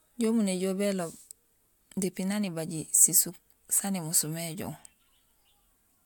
Injé umu néjool béloob depuis naan ibaji sisuk saan imusmé ijoow: